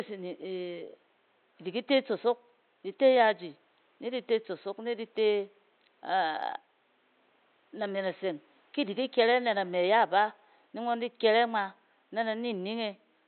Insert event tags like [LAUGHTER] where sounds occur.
[HESITATION] idiki te itsosok, di te yaji, ni di te tsosok, ni di te [HESITATION] name naseng. Kidi kyɛre name a yaba ni ngↄn di kyɛrɛ ngma na-ni ning e